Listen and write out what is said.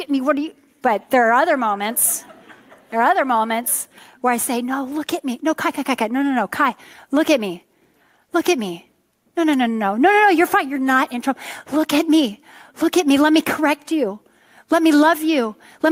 at me, what are you? But there are other moments, there are other moments where I say, No, look at me. No, Kai, Kai, Kai, Kai. No, no, no, Kai, look at me. Look at me. No, no, no, no, no, no, no, you're fine. You're not in trouble. Look at me. Look at me. Let me correct you. Let me love you. Let